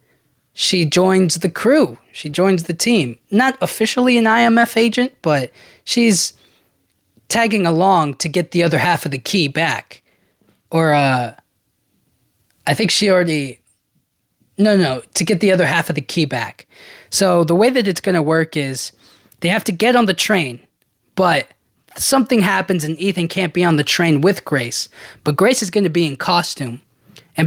she joins the crew she joins the team. Not officially an IMF agent, but she's tagging along to get the other half of the key back. Or, uh, I think she already. No, no, to get the other half of the key back. So the way that it's going to work is they have to get on the train, but something happens and Ethan can't be on the train with Grace. But Grace is going to be in costume and